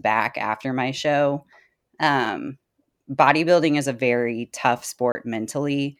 back after my show. Um, bodybuilding is a very tough sport mentally,